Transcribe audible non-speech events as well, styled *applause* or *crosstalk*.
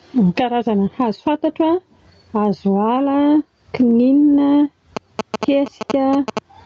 *noise* Ny karazana hazo fantatro a: hazoala, kininina, kesika,